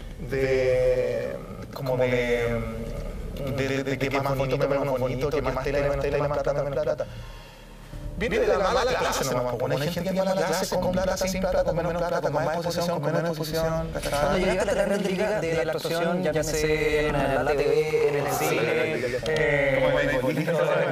de como de de, que más bonito, menos bonito, que más tele, menos tele, más plata, menos plata viene de la mala clase nomás, porque hay gente que es mala clase, con mm. plata, sin plata, con menos plata, con más exposición, con menos exposición, ¿cachai? Cuando llegaste a las grandes ligas de la actuación, llámese en la TV, en el ah, cine, como, de eh, beisbolista.